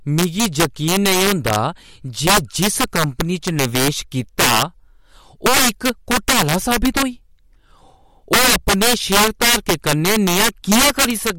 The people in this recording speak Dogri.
मिगी यकीन नेईं होंदा जे में जिस कंपनी च नवेश कीता ओह् इक घोटाला साबत होई। ओह् अपने शेयरधारकें कन्नै नेहा किʼयां करी